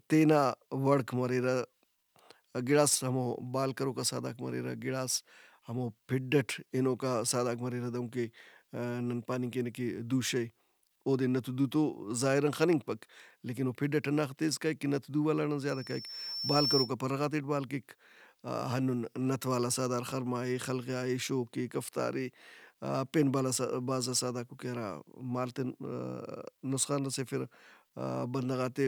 تینا وڑک مریرہ۔ گِڑاس ہمو بال کروکا سہدارک مریرہ، گڑاس ہمو پِھڈ اٹ ہنوکا سہدارک مریرہ دہنکہ نن پاننگ کینہ کہ دُوشہ اے۔ اودے نت او دُو تو ظاہران خننگپک لیکن او پِھڈ اٹ ہنّاخہ تیز کائک کہ نت دُو والاڑان زیادہ کائک۔ بال کروکا پرّہ غاتیٹ بال کیک۔ ہنُّن نت والا سہدار خرما اے، خلغیا اے، شوک اے، کفتاراے پین بھالا بھازا سہدارک او کہ ہرا مالتے ان آ- نُسکان رسیفِرہ، آ- بندغات ئے